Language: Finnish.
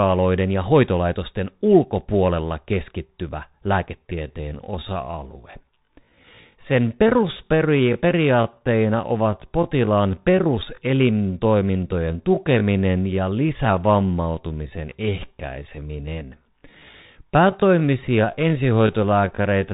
sairaaloiden ja hoitolaitosten ulkopuolella keskittyvä lääketieteen osa-alue. Sen perusperiaatteina ovat potilaan peruselintoimintojen tukeminen ja lisävammautumisen ehkäiseminen. Päätoimisia ensihoitolääkäreitä